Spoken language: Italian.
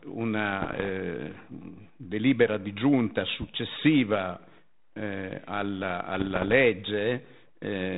una eh, delibera di giunta successiva eh, alla, alla, legge eh,